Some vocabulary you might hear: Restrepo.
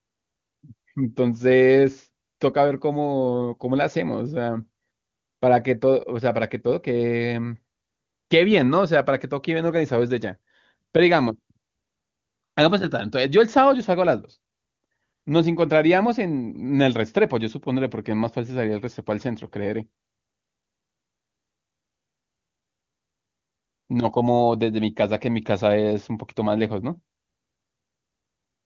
Entonces, toca ver cómo, cómo la hacemos, o sea, para que todo, o sea, para que todo quede, mm, quede bien, ¿no? O sea, para que todo quede bien organizado desde ya. Pero digamos, hagamos el plan. Entonces, yo el sábado yo salgo a las dos. Nos encontraríamos en, en el Restrepo, yo supondré, porque es más fácil salir del Restrepo al centro, creeré. No como desde mi casa, que mi casa es un poquito más lejos, ¿no?